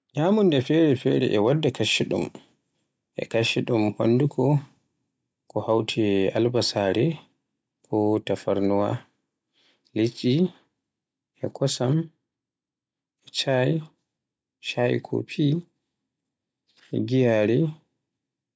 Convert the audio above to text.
Ñyamunda fere-fere e wadda kaccuɗum e kaccuɗum honduuko, ko hawti e albasare, ko tafarnuwa, e liɗɗi, e kosam, e caay, e caay kopi, giyaare,